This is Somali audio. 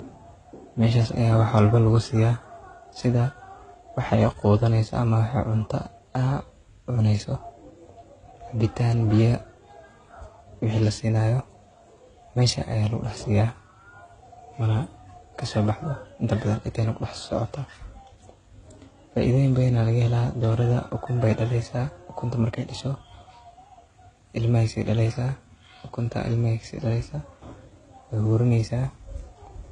Meshas ayaa wax badan lagu siyaa sidha waxa ay qudaneso ama cunto ,cabitan biyo iyo waxa lasinayo. Faidoyin badan baa laga hela doorada ukun badan bey dhalesa ukunta ilmo ay kasi dhalesa wey hurinesa